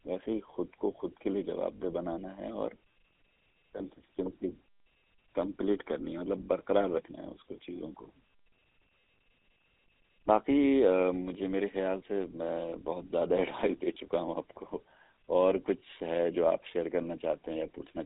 वैसे ही खुद को खुद के लिए जवाबदेह बनाना है और कंसिस्टेंसी कंप्लीट करनी है मतलब बरकरार रखना है उसको चीज़ों को बाकी अ, मुझे मेरे ख्याल से मैं बहुत ज़्यादा एडवाइस दे चुका हूँ आपको और कुछ है जो आप शेयर करना चाहते हैं या पूछना